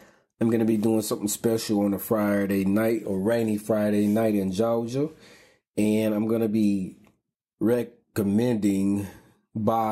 I'm going to be doing something special on a Friday night or rainy Friday night in Georgia. And I'm going to be recommending buys